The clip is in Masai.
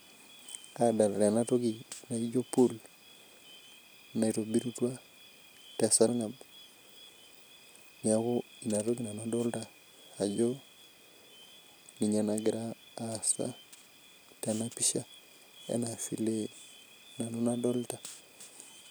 adalaee enatoki nikijo pul naitobirutia tesargab inatoki nanu adolta ajo ninye nagira aasa tenapisha neaku